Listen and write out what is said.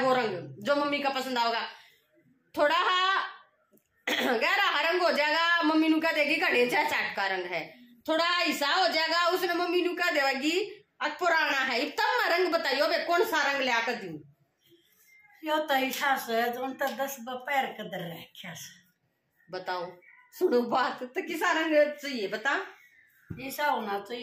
वो रंग जो मम्मी का पसंद आओगा थोड़ा हा गहरा हा रंग हो जाएगा मम्मी नु कह देगी घड़े चाहे चाट का रंग है थोड़ा ईसा हो जाएगा उसने मम्मी नू कह देगी अब पुराना है इतना रंग बताइयो बे कौन सा रंग लिया कर दू यो योता तो इठा से तो दस बपैर कदर है क्या से बताओ सुनो बात तो किसान चाहिए बता ऐसा होना चाहिए